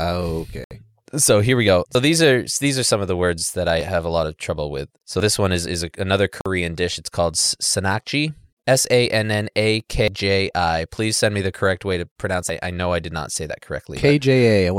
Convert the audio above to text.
oh, okay. So here we go. So these are these are some of the words that I have a lot of trouble with. So this one is is a, another Korean dish. It's called sannakji S A N N A K J I. Please send me the correct way to pronounce I, I know I did not say that correctly. K J A. I